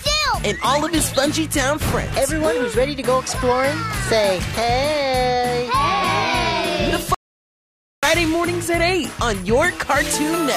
soup. And all of his Fungi Town friends. Everyone who's ready to go exploring, say hey. Hey. The Friday mornings at 8 on your Cartoon